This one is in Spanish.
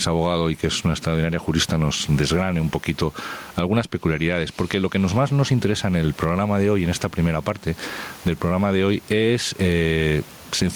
es abogado y que es una extraordinaria jurista, nos desgrane un poquito algunas peculiaridades, porque lo que nos más nos interesa en el programa de hoy, en esta primera parte del programa de hoy, es eh,